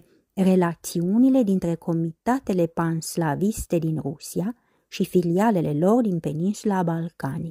relațiunile dintre comitatele panslaviste din Rusia și filialele lor din peninsula balcanică.